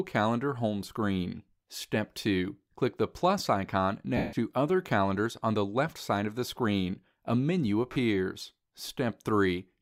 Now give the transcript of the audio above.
Calendar home screen. Step 2. Click the plus icon next to Other Calendars on the left side of the screen. A menu appears. Step 3.